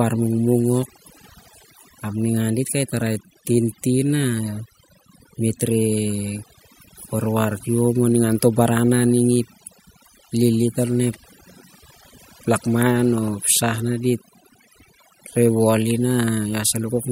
mungmung ok- ap ningan dit kai- tarai tintin nah me't reh warwar khiom on- ningan toh baran nah- i- li- tah onep lakman o- ep sah nah dit reh woli nah- iah- saloh kok